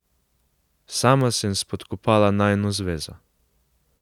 Sama sem spodkopala najino zvezo.